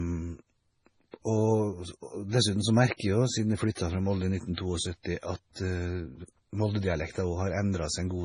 og også Og dessuten så merker jeg jo siden jeg flytta fra Molde i nitten to og sytti at Moldedialekta òg har endra seg en